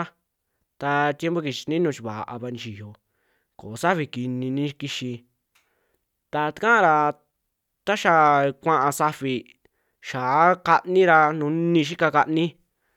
ta tiempo kixi chininu va'ava nixiyo, koo safi kini ni kixi ta takaa ra taxaa kua safi xia ka'ani ra nunii xika ka'ani,